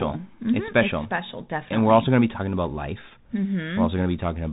Mm-hmm. It's special. It's special, definitely. And we're also going to be talking about life. Mm-hmm. We're also going to be talking